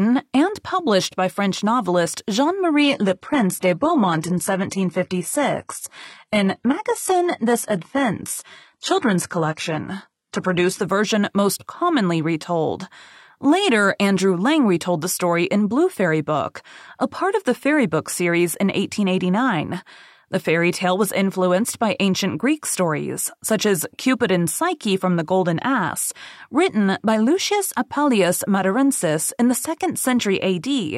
and published by French novelist Jean Marie Le Prince de Beaumont in 1756 in Magasin des enfants, Children's Collection, to produce the version most commonly retold. Later, Andrew Lang retold the story in Blue Fairy Book, a part of the Fairy Book series in 1889. The fairy tale was influenced by ancient Greek stories, such as Cupid and Psyche from the Golden Ass, written by Lucius Apuleius Madaurensis in the 2nd century AD,